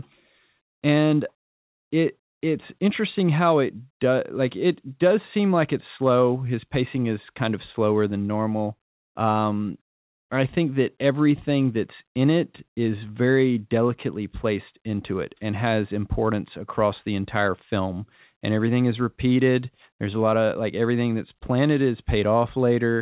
and it it's interesting how it does like it does seem like it's slow his pacing is kind of slower than normal um i think that everything that's in it is very delicately placed into it and has importance across the entire film and everything is repeated there's a lot of like everything that's planted is paid off later